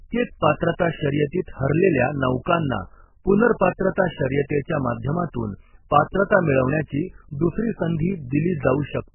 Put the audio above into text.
प्रत्येक पात्रता शर्यतीत हरलेल्या नौकांना पुनर्पात्रता शर्यतेच्या माध्यमातून पात्रता मिळवण्याची दुसरी संधी दिली जाऊ शकते.